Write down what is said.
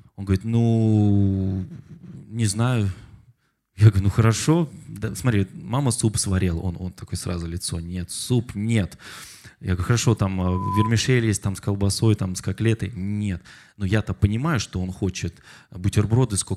Он говорит, ну, не знаю. Я говорю, ну хорошо. Да, смотри, мама суп сварила. Он, он такой сразу лицо, нет, суп нет. Я говорю, хорошо, там а, вермишель есть, там с колбасой, там с котлетой. Нет. Но я-то понимаю, что он хочет бутерброды с